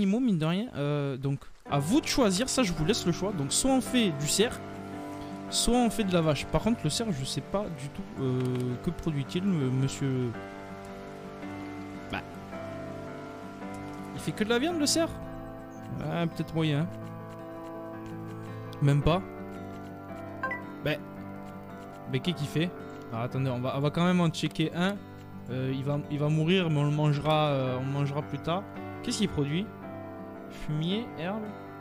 animaux, mine de rien. donc à vous de choisir, ça je vous laisse le choix. Donc soit on fait du cerf, Soit on fait de la vache. Par contre, le cerf, je sais pas du tout euh, que produit-il, euh, monsieur. Bah. Il fait que de la viande, le cerf Ah, peut-être moyen. Même pas. Bah. Mais bah, qu'est-ce qu'il fait Alors, bah, attendez, on va, on va quand même en checker un. Euh, il, va, il va mourir, mais on le mangera, on le mangera plus tard. Qu'est-ce qu'il produit Fumier, herbe